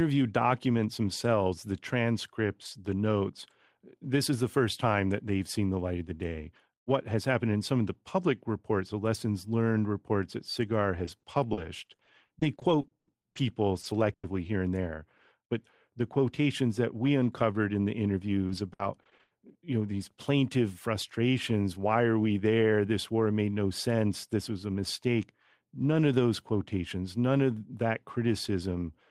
interview documents themselves, the transcripts, the notes, this is the first time that they've seen the light of the day. What has happened in some of the public reports, the lessons learned reports that SIGAR has published, they quote people selectively here and there. But the quotations that we uncovered in the interviews about you know these plaintive frustrations why are we there this war made no sense this was a mistake none of those quotations none of that criticism